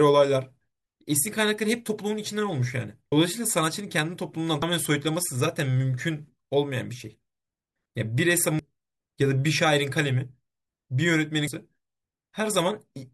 olaylar. Esin kaynakları hep toplumun içinden olmuş yani. Dolayısıyla sanatçının kendi toplumundan tamamen soyutlaması zaten mümkün olmayan bir şey. Ya bir ressamın ya da bir şairin kalemi, bir yönetmenin kamerası her zaman i-